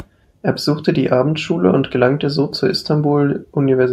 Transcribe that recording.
Er besuchte die Abendschule und gelangte so zur Istanbul Universität